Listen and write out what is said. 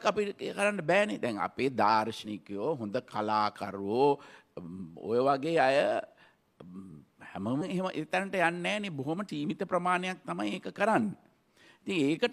අපි කරන්න බෑනේ. දැන් අපේ දාර්ශනිකයෝ හොඳ කලාකරුවෝ ඔය වගේ අය හැමම එහෙම එතනට යන්නේ නැහනේ. බොහොම සීමිත ප්‍රමාණයක් තමයි ඒක කරන්නේ. ඉතින් ඒකට